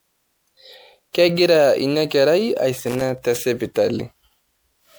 Kegira ina kerai aisina te sipitali.